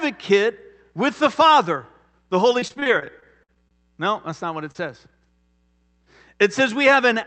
advocate with the Father, the Holy Spirit. No, that's not what it says. It says we have an